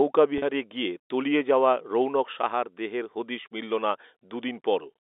নৌকাবিহারে গিয়ে, তলিয়ে যাওয়া রৌণক সাহার দেহের হদিশ মিলল না দু'দিন পরও